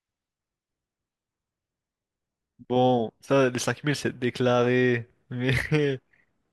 bon, ça, les 5000 c'est déclaré. Mais